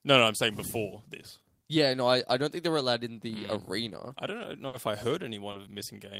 No, no, I'm saying before this. Yeah, no, I, I don't think they were allowed in the mm. arena. I don't know if I heard anyone of missing